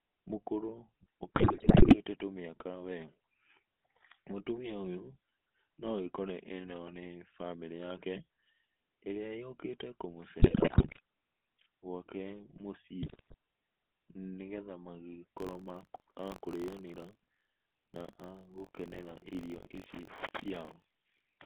mũkũrũ ũkĩthĩagĩte tũmĩaka we. Mũtũmia ũyũ no ũkore ĩno nĩ bamĩrĩ yake ĩrĩa yũkĩte kũmũcerera gwake mũciĩ nĩgetha magĩkorwo a kũrĩanĩra na agũkenera irio icio ciao.